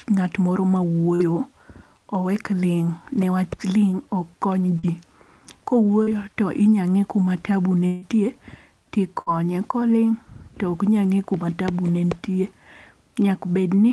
ng'at moro wuoyo owek ling' ne wach ling' ok kony ji ka owuoyo to inya nge kama taabu ne niyie ti ikonyo ,ko oling to ok nya ng'e kama taabu ne nitie nyaka bed ni